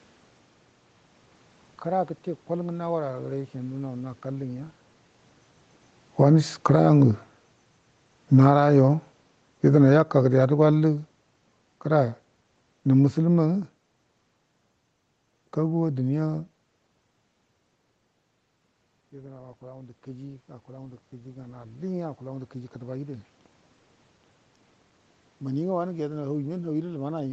kəra gəte kol ngə nagwarare shaudu nau nakallə nya wanə kərangə naraigo yagənai yaka də yadugwallə kəra num muslim ma ngə kaguwa duniya yadənana akula nga ndə kəji-akula ngundə kəji nganə alli nga akula ngundə kəji kədəbai doya muni nga anmugə yadənama hani miya namiru lumana